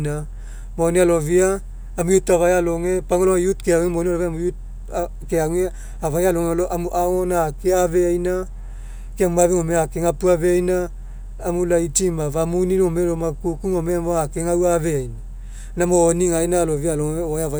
moni aloafia gamo youth afai aloge pagua alogai youth keague moni aloafia moni aloafia a keague afai aloge alolao emu ago gaina akea'feaina emu mafe gone akegapuafeaina emu laitsi ma famuni gone gkme loma aga akegauafeaina. Ina moni gaina aloafia o'oae afai